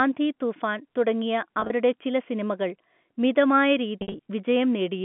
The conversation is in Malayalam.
ആന്ധി തൂഫാൻ തുടങ്ങിയ അവരുടെ ചില സിനിമകൾ മിതമായ രീതിയിൽ വിജയം നേടിയിരുന്നു.